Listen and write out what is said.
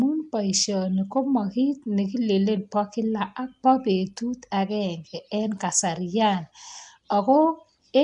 amuun boishani ko makit nekilen bo Kila , Ako bo betut agenge en kasarian Ako